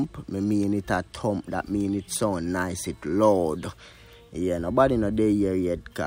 thump, me mean it a thump, that mean it sound nice, it loud. Yeah, nobody not there here yet,